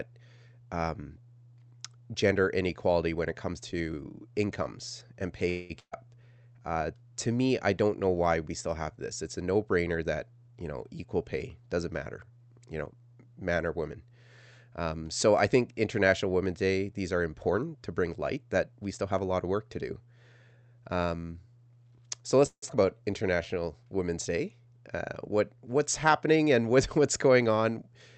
um, gender inequality when it comes to incomes and pay gap, uh, to me, I don't know why we still have this. It's a no brainer that, you know, equal pay doesn't matter, you know, man or woman. Um, so I think International Women's Day, these are important to bring light that we still have a lot of work to do. Um, so let's about International Women's Day. Uh, what what's happening and what, what's going on,